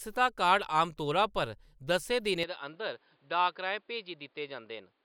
Card आमतौरा पर दस्सें दिनें दे अंदर डाक राहें भेजी दित्ते जंदे न।